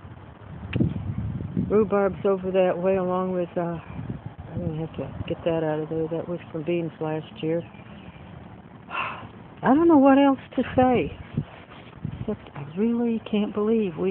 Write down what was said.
rhubarb's over that way along with, uh, I'm going to have to get that out of there. That was from beans last year. I don't know what else to say, except I really can't believe we